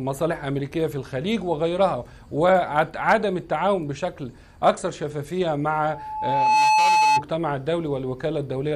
مصالح امريكيه في الخليج وغيرها وعدم التعاون بشكل اكثر شفافيه مع آه، مطالب المجتمع الدولي والوكاله الدوليه